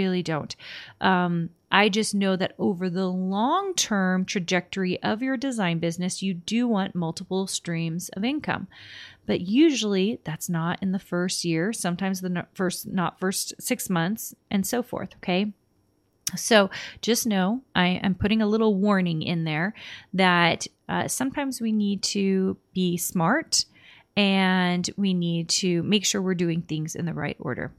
really don't. Um, I just know that over the long term trajectory of your design business, you do want multiple streams of income. But usually that's not in the first year, sometimes the first, not first six months, and so forth. Okay. So just know I am putting a little warning in there that uh, sometimes we need to be smart and we need to make sure we're doing things in the right order.